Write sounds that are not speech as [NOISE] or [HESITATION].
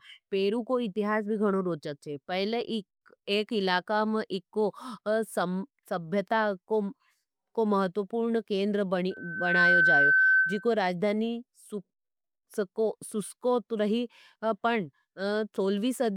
पेरु को इतिहास भी गणो रोचक छे। पहले एक इलाका में एको सभ्यता को महत्वपूर्ण केंद्र बनायो जायो। जीको राजधानी सुसको [HESITATION] सुस्कोत रही। पण, सौलहवी सदी